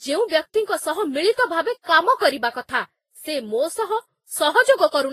ଯେଉଁ ବ୍ୟକ୍ତିଙ୍କ ସହ ମିଳିତ ଭାବେ କାମ କରିବା କଥା, ସେ ମୋ ସହ ସହଯୋଗ